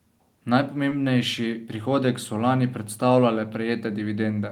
Najpomembnejši prihodek so lani predstavljale prejete dividende.